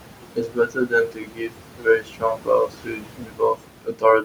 it's better than to give very strong powers to each involved authority